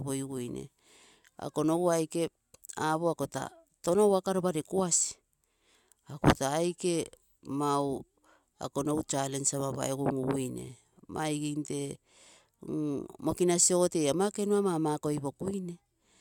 gotopogiguine, akonogu aike apoo akoo taa iko nogu woka ropa rekuasi. Ako taa aike mau akonogu challenge ama ekenua unuguine mai tee aike mokinas tee ama ekenua mama koipokaine.